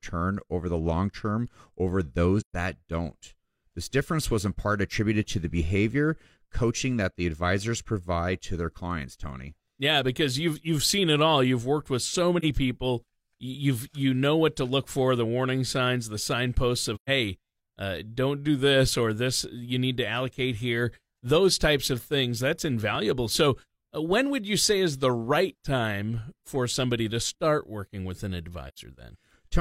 return over the long term over those that don't. This difference was in part attributed to the behavior coaching that the advisors provide to their clients, Tony. Yeah, because you've you've seen it all. You've worked with so many people. You've you know what to look for, the warning signs, the signposts of hey, uh, don't do this or this. You need to allocate here. Those types of things. That's invaluable. So, uh, when would you say is the right time for somebody to start working with an advisor? Then,